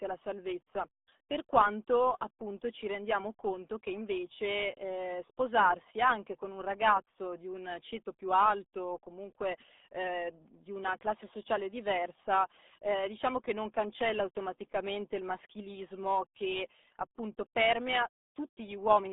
la salvezza, per quanto appunto ci rendiamo conto che invece eh, sposarsi anche con un ragazzo di un ceto più alto, comunque eh, di una classe sociale diversa, eh, diciamo che non cancella automaticamente il maschilismo che appunto permea tutti gli uomini